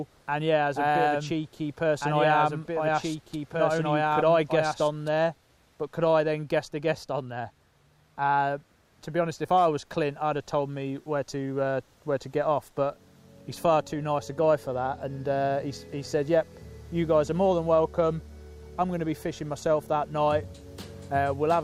Um, and yeah, as a bit of a cheeky person I am, I asked not only could I guest on there, but could I then guest a guest on there? Uh, to be honest, if I was Clint, I'd have told me where to uh, where to get off. But he's far too nice a guy for that. And uh, he, he said, yep, you guys are more than welcome. I'm going to be fishing myself that night. Uh, we'll have